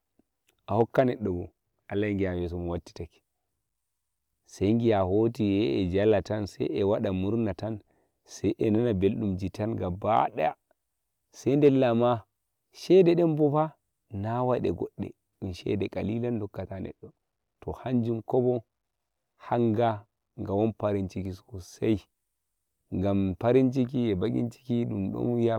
ah hokka neɗɗo ɓo sai giya yesomun wattitake ke sai giya hoti sai a jala tan sai eh diwa tan sai eh numa belɗum ji tan gaba daya shede ɗen bona nawai ɗe goɗɗe gokka ta nedɗo to hanjum kobo hanga gawon farinjini gam farin ciki eh bakin ciki